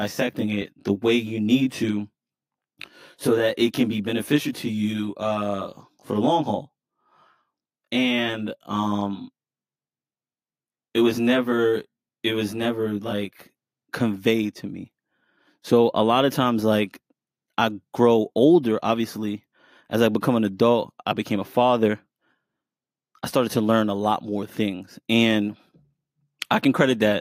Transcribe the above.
dissecting it the way you need to so that it can be beneficial to you uh for the long haul and um it was never it was never like conveyed to me so a lot of times like i grow older obviously as i become an adult i became a father I started to learn a lot more things. And I can credit that